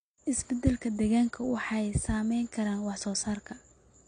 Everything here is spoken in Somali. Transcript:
Isbeddellada deegaanka waxay saameyn karaan wax soo saarka.